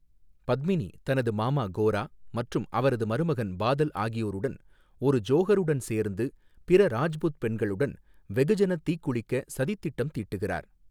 பத்மினி தனது மாமா கோரா மற்றும் அவரது மருமகன் பாதல் ஆகியோருடன் ஒரு ஜோஹாருடன் சேர்ந்து, பிற ராஜ்புத் பெண்களுடன் வெகுஜனத் தீக்குளிக்க சதித்திட்டம் தீட்டுகிறார்.